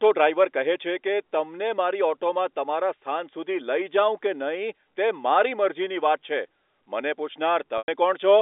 Auto driver કહે છે કે, તમને મારી ઓટોમાં તમારા સ્થાન સુધી લઈ જાઉં કે નહીં તે મારી મરજીની વાત છે, મને પૂછનાર તમે કોણ છો?